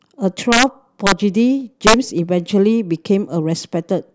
a child prodigy James eventually became a respected